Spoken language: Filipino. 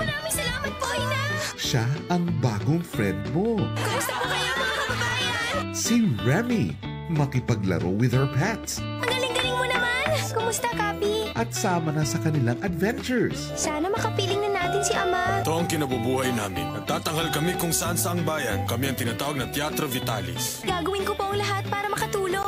Siya ang bagong friend mo. Kumusta po kayo mga kababayan? Si Remy, makipaglaro with her pets. Ang galing mo naman! Kumusta, Kapi? At sama na sa kanilang adventures. Sana makapiling na natin si Ama. Ito ang kinabubuhay namin. Nagtatanghal kami kung saan sa ang bayan. Kami ang tinatawag na Teatro Vitalis. Gagawin ko po ang lahat para makatulong.